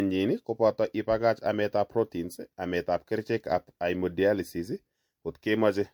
ko poto ipakach amet ap Proteins, ametap kerichek ap hemodialysis kot kemoche.